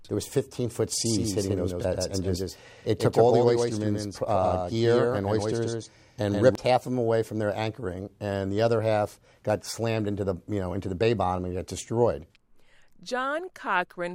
There was 15 foot seas hitting those beds, and just it took all the oystermen's uh, gear and oysters and ripped half of them away from their anchoring, and the other half got slammed into the you know into the bay bottom and got destroyed. John Cochran